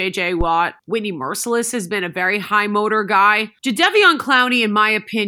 JJ Watt. Whitney Mercilus has been a very high motor guy. Jadeveon Clowney, in my opinion,